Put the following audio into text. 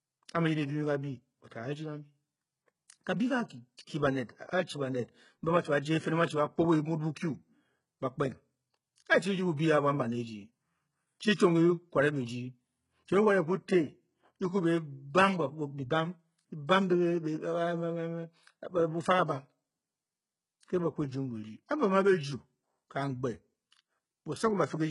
a-rdi, wo to-a ndigambi. kabyi ka chi baned mbe mú ba chí ba kpu ke mud bukwiu ba-kpen danghe e-chirding bubyi aa buan bane ejii chi chiom ki kikware bi rdii chiom ki kikware bi kwu tè ki kwu be e-bam gi bam, ki bam bé bu fa ga bam, nke bí bua bi kuu bi jung bi rdi ǎa bǎ muu à bě jûu kamgbě osokom bǎ fé kiĵie,